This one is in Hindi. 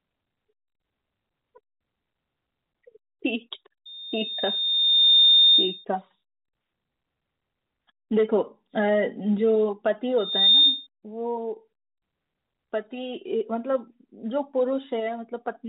ठीक ठीक था ठीक था देखो अ, जो पति होता है ना वो पति अ, मतलब जो पुरुष है मतलब पत्नी